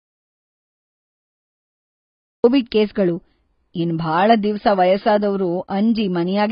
Covid ಕೇಸ್ಗಳು‌ ಇನ್‌ ಭಾಳ ದಿವ್ಸ ವಯಸ್ಸಾದವ್ರು ಅಂಜಿ ಮನ್ಯಾಗೇ